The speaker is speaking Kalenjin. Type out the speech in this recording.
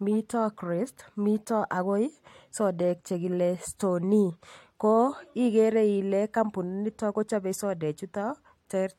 mito krest mito akoi sodek chekile stoney ko igere ile kampunito kochobei sodechuto